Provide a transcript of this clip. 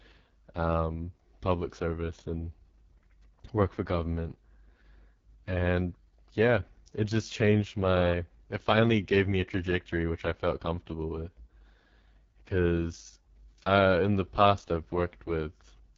um, public service and work for government. And yeah, it just changed my. It finally gave me a trajectory which I felt comfortable with, because uh, in the past I've worked with